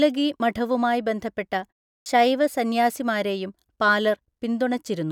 മഠവുമായി ബന്ധപ്പെട്ട ശൈവ സന്യാസിമാരെയും പാലർ പിന്തുണച്ചിരുന്നു.